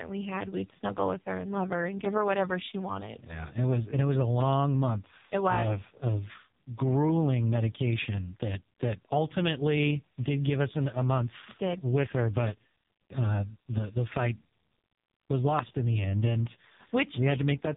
we had. We'd snuggle with her and love her and give her whatever she wanted. Yeah, it was and it was a long month. It was of, of grueling medication that that ultimately did give us an, a month did. with her, but uh, the the fight was lost in the end, and which we had to make that